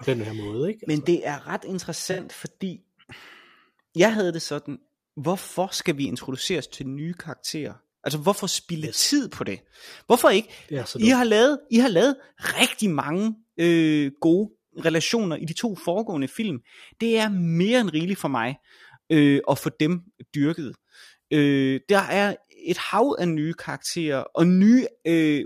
den her måde. Ikke? Men altså. det er ret interessant, fordi jeg havde det sådan, hvorfor skal vi introduceres til nye karakterer? Altså hvorfor spille yes. tid på det? Hvorfor ikke? Det I, har lavet, I har lavet rigtig mange øh, gode relationer i de to foregående film, det er mere end rigeligt for mig øh, at få dem dyrket. Øh, der er et hav af nye karakterer og nye øh,